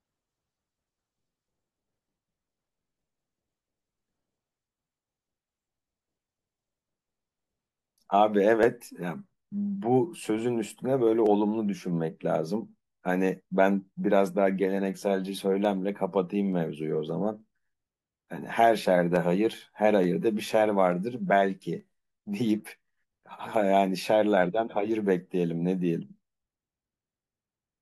Abi evet yani bu sözün üstüne böyle olumlu düşünmek lazım. Hani ben biraz daha gelenekselci söylemle kapatayım mevzuyu o zaman. Hani her şerde hayır, her hayırda bir şer vardır belki deyip ha- yani şerlerden hayır bekleyelim ne diyelim.